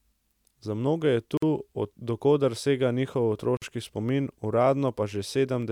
Za mnoge je tu, do koder sega njihov otroški spomin, uradno pa že sedem